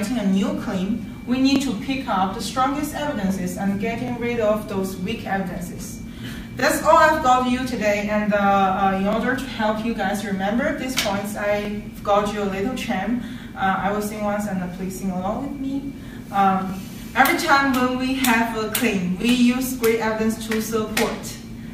writing a new claim, we need to pick up the strongest evidences and getting rid of those weak evidences. That's all I've got for you today, and uh, uh, in order to help you guys remember these points, I have got you a little chant. Uh, I will sing once, and uh, please sing along with me. Um, every time when we have a claim, we use great evidence to support.